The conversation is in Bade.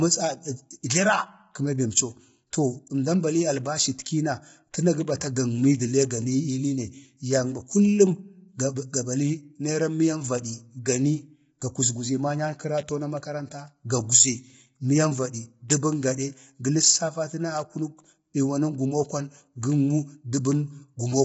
jləra, jləmə jləra kə ma bemco. to əmdan balii gi albashitkina təna gə bata ganmi dəle gani ii liine, yanma kullum g ga balii manyaam kəraton a makaranta gagwze miyan vadi, dəban gade, gə ləssafata na akunək ii wanən gumo kwan gənmu dəbəb gumoo